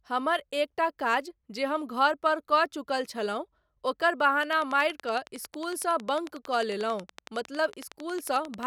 हमर एकटा काज जे हम घर पर कऽ चुकल छलहुँ ओकर बहाना मारि कऽ इस्कूलसँ बंक कऽ लेलहुँ मतलब इस्कूलसँ